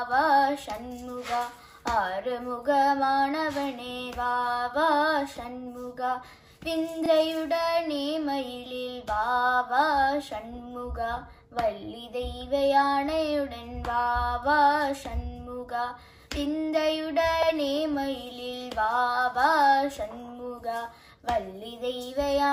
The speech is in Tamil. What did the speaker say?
சண்முகா ஆறுமுகமானவனே வாவா சண்முகா விந்தையுடனே மயிலில் வாவா சண்முகா வள்ளி தெய்வ யானையுடன் வாவா சண்முகா விந்தையுடனே மயிலில் வாவா சண்முகா வள்ளி தெய்வ